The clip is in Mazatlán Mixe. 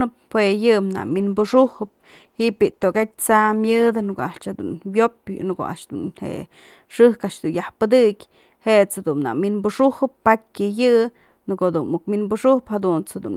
yë na wi'inpuxujëp, ji'ib bi'i tokatyë t'sa myëdë, në ko'o da a'ax dun wyopyë o në ko'o a'ax dun yaj pëdëkyë jet's dun na wi'inpuxujëp pakya yë, në ko'o dun muk wi'ipuxujëp jadut's jedun